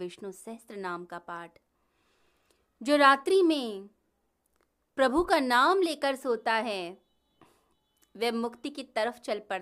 विष्णु सहस्त्र नाम का पाठ जो रात्रि में प्रभु का नाम लेकर सोता है वह मुक्ति की तरफ चल